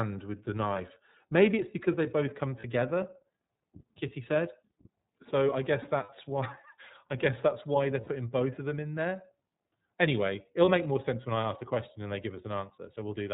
hand with the knife. Maybe it's because they both come together. Kitty said. So I guess that's why. I guess that's why they're putting both of them in there. Anyway, it'll make more sense when I ask the question and they give us an answer. So we'll do